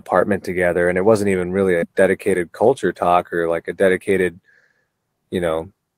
apartment together and it wasn't even really a dedicated culture talk or like a dedicated, you know,